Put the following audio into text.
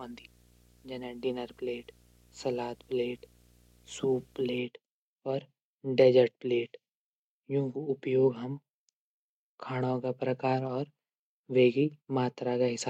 हूंदी। जनकी dinner plate. Salad plate. Soup plate. और डेजर्ट प्लेट। यूंक उपयोग हम खाणू प्रकार वेकी मात्रा हिसाब